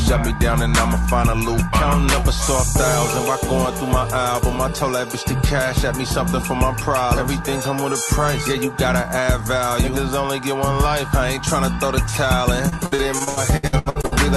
shut me down and I'ma find a loop. Counting up a soft thousand while going through my album. I told that bitch to cash at me something for my pride. Everything come with a price, yeah, you gotta add value. Niggas only get one life, I ain't tryna throw the towel in. Put it in my hands like a relay,